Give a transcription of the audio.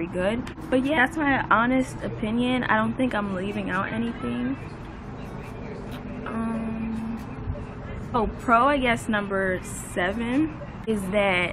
good but yeah that's my honest opinion i don't think i'm leaving out anything um oh pro i guess number seven is that